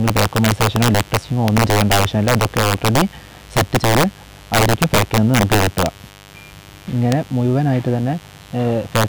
വാക്വമൈസേഷനോ leak ടെസ്റ്റിങ്ങോ ഒന്നും ചെയ്യേണ്ട ആവശ്യമില്ല ഇതൊക്കെ ഓൾറെഡി സെറ്റ് ചെയ്ത് ആയിരിക്കും ഫാക്ടറിയിൽ നിന്ന് നമുക്ക് കിട്ടുക ഇങ്ങനെ മുഴുവനായിട്ട് തന്നെ